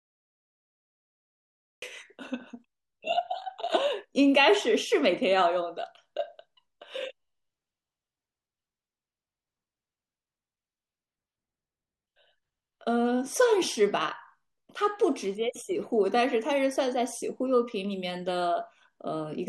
应该是是每天要用的。呃，算是吧。它不直接洗护，但是它是算在洗护用品里面的呃一个